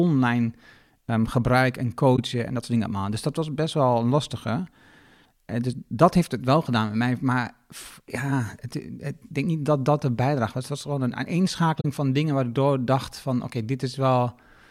online ehm, gebruik en coachen en dat soort dingen allemaal. Dus dat was best wel een lastige. Eh, dus dat heeft het wel gedaan met mij. Maar ja, ik denk niet dat dat de bijdrage was. Dat was gewoon een aaneenschakeling van dingen waardoor ik dacht van... oké, dit is wel...